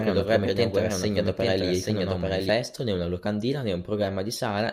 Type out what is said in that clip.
che dovrebbe inaugurare una promettente rassegna di opera lirica non ha un manifesto, né una locandina, né un programma di sala,